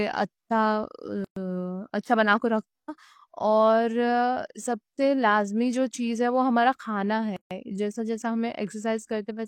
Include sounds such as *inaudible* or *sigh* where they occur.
اچھا اچھا۔ بنا کے رکھنا اور *hesitation* سب سے لازمی جو چیز ہے وہ ہمارا کھانا ہے۔ جیسے ہمیں ایکسرسائز کرتے ہیں، ویسے